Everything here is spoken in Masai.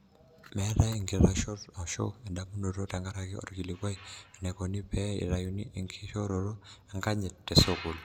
'Metae nkitashot ashu endamunoto tenkaraki orkilikwai enaikoni pee etayuni ekishoroto enkanyit tesukul.